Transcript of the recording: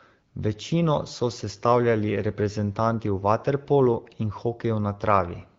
Večino so sestavljali reprezentanti v vaterpolu in hokeju na travi.